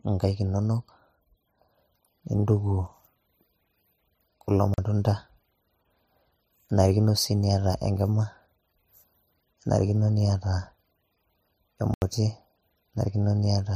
nkaek inonok, nintuku kulo matunda, kenarikno sii niyata enkima, kenarikino niyata emoti, kenarikino niyata